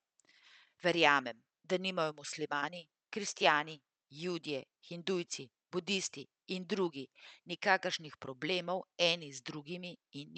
'Verjamem, da nimajo muslimani, kristjani, judje, hindujci, budisti in drugi nikakršnih problemov eni z drugimi in